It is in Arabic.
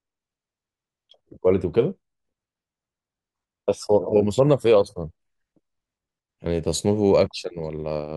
كواليتي وكده بس هو هو مصنف ايه اصلا يعني تصنيفه اكشن ولا